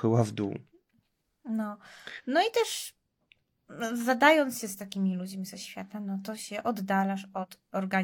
pochyła w dół. No. No i też zadając się z takimi ludźmi ze świata, no to się oddalasz od